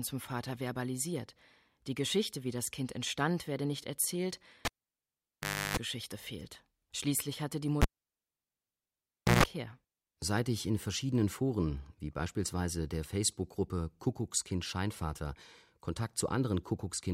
zum Vater verbalisiert. Die Geschichte, wie das Kind entstand, werde nicht erzählt, Liebesgeschichte fehlt. Schließlich hatte die Mutter Verkehr. Seit ich in verschiedenen Foren, wie beispielsweise der Facebook-Gruppe Kuckuckskind Scheinvater, Kontakt zu anderen Kuckuckskindern